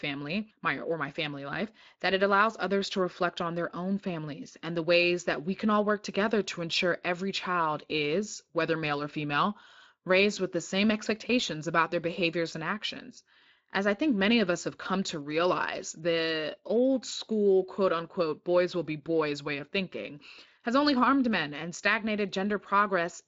family, my or my family life, that it allows others to reflect on their own families and the ways that we can all work together to ensure every child is, whether male or female, raised with the same expectations about their behaviors and actions. As I think many of us have come to realize, the old school quote unquote boys will be boys way of thinking has only harmed men and stagnated gender progress